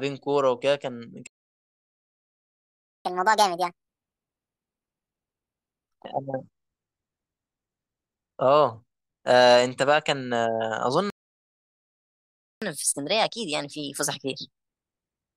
كوره وكده كان كان الموضوع جامد يعني اه آه، انت بقى كان آه، اظن في اسكندريه اكيد يعني في فسح كتير